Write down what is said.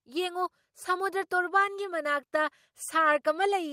ꯌꯦꯡꯎ! ꯁꯃꯨꯗ꯭ꯔ ꯇꯣꯔꯕꯥꯟꯒꯤ ꯃꯅꯥꯛꯇ ꯁꯥꯔꯛ ꯑꯃ ꯂꯩꯌꯦ!